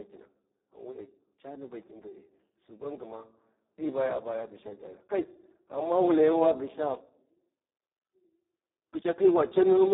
bankina ghan we’e cani ni bankin be suban gma di baya bag hi gyisha ta jana kai ghama wu layi wa ghisha puc’akhi wa can nunu